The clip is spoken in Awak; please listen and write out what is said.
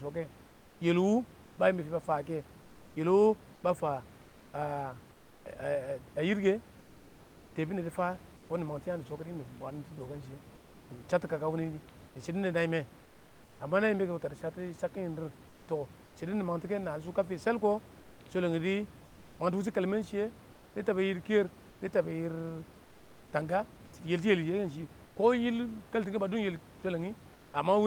shoke yel wʊ ba yɪmbɔ fɪ ba fan wa kɛ yel wʊ ba fan yirks teebunin dɪ fan kiɪn nɪ mangtɔ yam dɪ shskidi kiɪn mɪ bwaants jimme na jimba shɪdən shakkin dɪrr tɔ shidɔ hi mangtɔ wɛ kə fɪ shall kɪ shwalang dɪ mangtɔ wushi kalmɛ shɪya wɪl yɪl kayir dɪ tabe tanga shidɔ yeltu yɛ shɪ kɛ ting kaltungo ba dub dub yel shwelangi